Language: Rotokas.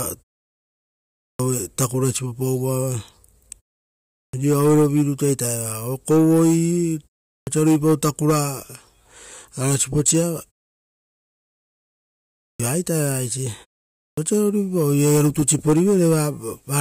aue takura sipopau voava. Riro aue rovi rutua evara, kou oii, vosa ruipa takura ara siposa, eva ita eva eisi. vosa ruipapau, oire oira rutu siporivere ra vara